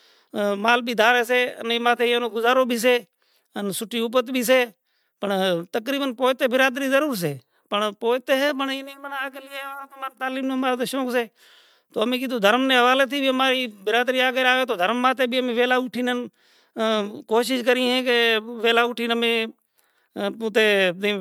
مال بھی دھاوے سے اینا ایما تو گزارہ بھی سے۔ انی سوٹھی اوپر بھی سے۔ پڑں تقریباً پوئے تے برادری ضرور سے۔ پڑں انی من مارا تعلیم نو شوق سے۔ تو امے گھیدھوں دھرم نی ھوالے تھی اے مائی برادری آگڑ آوے تو دھرم ماتے بھی ویلا اٹھی نے کوشش کریئے کہ ویلا اٹھی نی امے اں ہوتائے نے